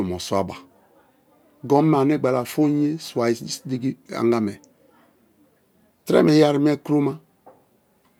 lumo swaba gum me ane gbaba foinye swa diki anga me tre me i ari me kuroma